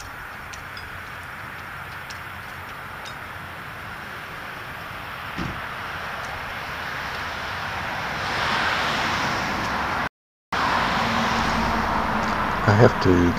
I have to